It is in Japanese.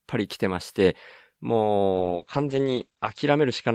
ぱり来てまして、もう完全に諦めるしか